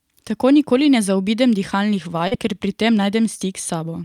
Tako nikoli ne zaobidem dihalnih vaj, ker pri tem najdem stik s sabo.